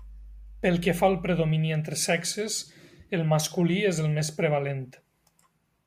Pel que fa al predomini entre sexes, el masculí és el més prevalent.